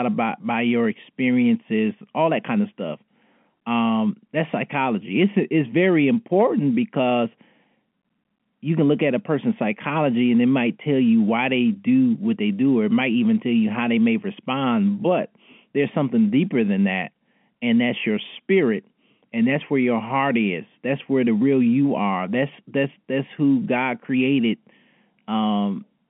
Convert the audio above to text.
about by your experiences, all that kind of stuff. Um, that's psychology. It's it's very important because you can look at a person's psychology and it might tell you why they do what they do, or it might even tell you how they may respond. But there's something deeper than that, and that's your spirit and that's where your heart is that's where the real you are that's that's that's who god created um,